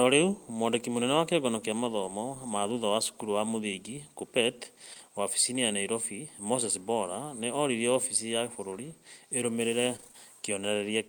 o rĩu, mwandiki mũnene wa kĩungano kĩa mathomo ma thutha wa cukuru wa muthingi Kuppet wabici-inĩ ya Nairobi Moses Mbora nĩ orĩtie wabici ya bũrũri ĩrũmĩrĩre kĩonereria